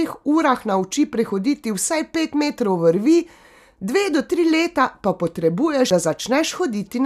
treh urah nauči prehoditi vsaj pet metrov vrvi, dve do tri leta pa potrebuješ, da začneš hoditi